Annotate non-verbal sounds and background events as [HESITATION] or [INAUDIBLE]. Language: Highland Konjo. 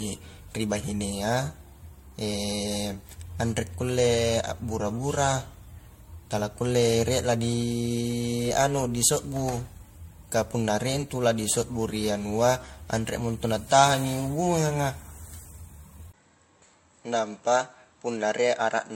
bahinea, [HESITATION] anre kulle a bura-bura, tala kulle rie la di anu di sobbu kah punna rie intu la di sobbu ri anua anremo intu na tahangi hubunganga, nampa punna rie arrakna